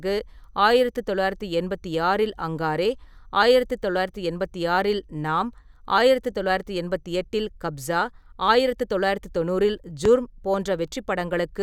ஆயிரத்து தொள்ளாயிரத்து எண்பத்தி ஆறில் அங்காரே, ஆயிரத்து தொள்ளாயிரத்து எண்பத்தி ஆறில் நாம், ஆயிரத்து தொள்ளாயிரத்து எண்பத்து எட்டில் கப்ஸா, ஆயிரத்து தொள்ளாயிரத்து தொண்ணூறில் ஜுர்ம் போன்ற வெற்றிப் படங்களுக்கு